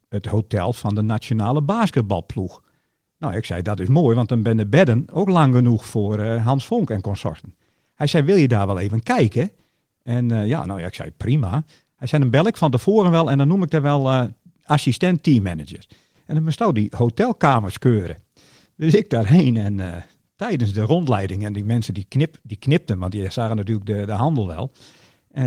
het hotel van de nationale basketbalploeg. Nou, ik zei, dat is mooi, want dan ben de bedden ook lang genoeg voor eh, Hans Vonk en consorten. Hij zei, wil je daar wel even kijken? En eh, ja, nou ja, ik zei, prima. Hij zei, dan bel ik van tevoren wel en dan noem ik daar wel uh, assistent teammanager. En dan bestel die hotelkamers keuren. Dus ik daarheen en tijdens de rondleiding, en die mensen die, knip, die knipten, want die zagen natuurlijk de, de handel wel. En